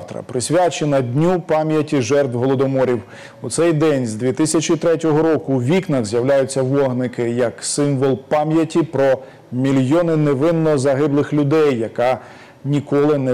присвячена дню пам'яті жертв голодоморів. У цей день з 2003 року у вікнах з'являються вогники як символ пам'яті про мільйони невинно загиблих людей, яка Ніколи не